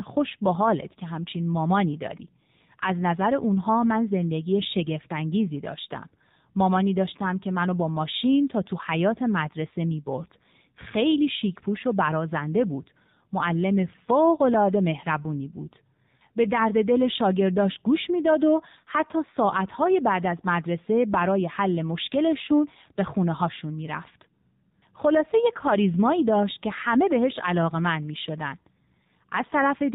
خوش با حالت که همچین مامانی داری. از نظر اونها من زندگی شگفتانگیزی داشتم. مامانی داشتم که منو با ماشین تا تو حیات مدرسه می برد. خیلی شیک پوش و برازنده بود. معلم فوق العاده مهربونی بود. به درد دل شاگرداش گوش میداد و حتی ساعتهای بعد از مدرسه برای حل مشکلشون به خونه هاشون میرفت. خلاصه یه کاریزمایی داشت که همه بهش من می شدن. از طرف